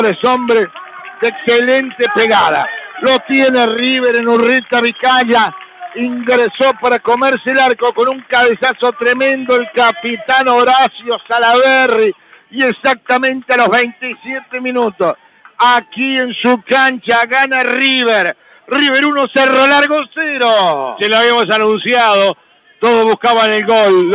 hombre, de excelente pegada. Lo tiene River en Urrita Vicaya, Ingresó para comerse el arco con un cabezazo tremendo el capitán Horacio Salaverri. Y exactamente a los 27 minutos, aquí en su cancha, gana River. River 1, Cerro Largo 0. Se lo habíamos anunciado. Todos buscaban el gol.